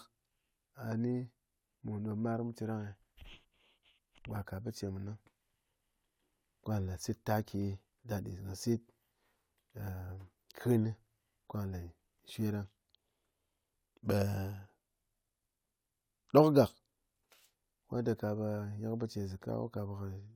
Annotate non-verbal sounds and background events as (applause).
a ni mu ɗom mar mu cherang e, gwa kat biche mun ɗang ko gha le sit taki, daɗe gha sit (hesitation) kén ko gha le shwe ɗang ɓe, ɗok gak, ghan te kaɓe nyi kɨ biche zaka ko ka be